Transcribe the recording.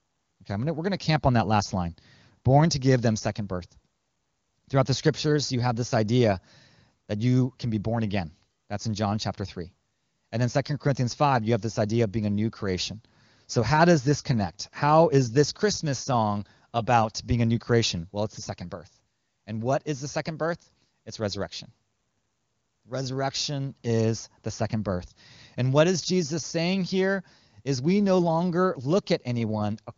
Okay, gonna, we're going to camp on that last line born to give them second birth. Throughout the scriptures, you have this idea that you can be born again. That's in John chapter 3. And in 2 Corinthians 5, you have this idea of being a new creation. So, how does this connect? How is this Christmas song about being a new creation? Well, it's the second birth. And what is the second birth? It's resurrection. Resurrection is the second birth. And what is Jesus saying here is we no longer look at anyone